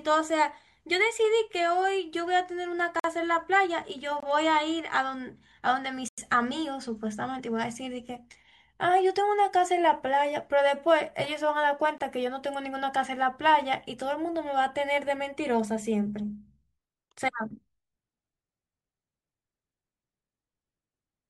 O sea, yo decidí que hoy yo voy a tener una casa en la playa y yo voy a ir a, don- a donde mis amigos, supuestamente, y voy a decir de que... Ah, yo tengo una casa en la playa, pero después ellos se van a dar cuenta que yo no tengo ninguna casa en la playa y todo el mundo me va a tener de mentirosa siempre. O sea,